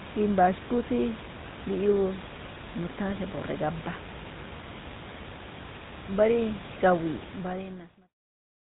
I̱mba̱a̱ xu̱kú tsí mbiꞌyuu nutháán xabo̱ ra̱gaba, mbá rí xkawi̱i̱ꞌ, mbá rí naxmátha mine̱e̱, ná